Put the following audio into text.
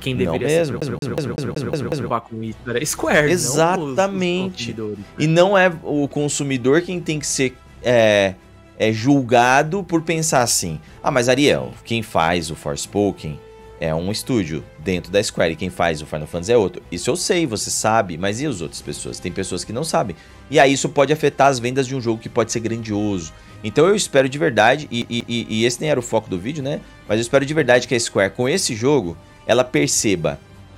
quem deveria se preocupar com isso era Square, Exatamente. Não os, os né? e não é o consumidor quem tem que ser é, é julgado por pensar assim. Ah, mas Ariel, quem faz o Forspoken é um estúdio dentro da Square e quem faz o Final Fantasy é outro. Isso eu sei, você sabe, mas e as outras pessoas? Tem pessoas que não sabem. E aí isso pode afetar as vendas de um jogo que pode ser grandioso. Então eu espero de verdade, e, e esse nem era o foco do vídeo, né? Mas eu espero de verdade que a Square, com esse jogo, ela perceba,